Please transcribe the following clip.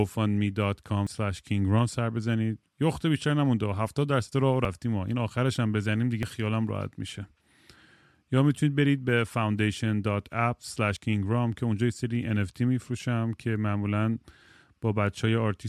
gofundme.com slash kingrun سر بزنید یخت بیشتر نمونده هفتاد درست رو رفتیم و این آخرش هم بزنیم دیگه خیالم راحت میشه یا میتونید برید به foundation.app slash kingram که اونجا یه سری NFT میفروشم که معمولا با بچه های آرتیست